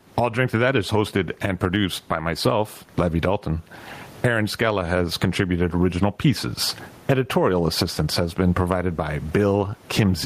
I'll Drink to That is hosted and produced by myself, Levi Dalton. Aaron Skella has contributed original pieces. Editorial assistance has been provided by Bill Kimsey.